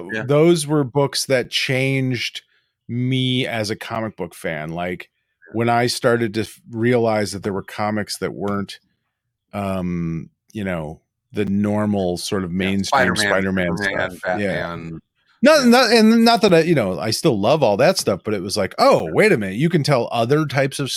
yeah. Those were books that changed me as a comic book fan. Like when I started to f- realize that there were comics that weren't, um, you know, the normal sort of mainstream yeah, Spider-Man, Spider-Man stuff. Batman, yeah. Not, not, and not that I, you know, I still love all that stuff, but it was like, oh, wait a minute, you can tell other types of